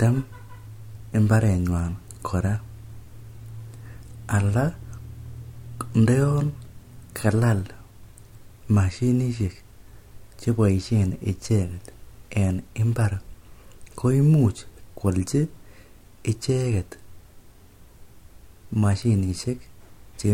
imbarenywan kora alaa ndo yoon kalal mashinishek cheboishen icheket en imbar koimuch kwolchi icheket mashinishek che